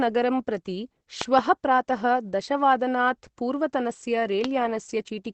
नगरं प्रति श्वः प्रातः दशवादनात् पूर्वतनस्य रेल्यानस्य